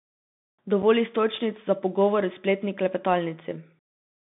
Dovolj iztočnic za pogovor v spletni klepetalnici.